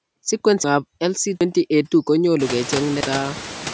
Sequencing ab SLC20A2 konyolu kecheng' netaa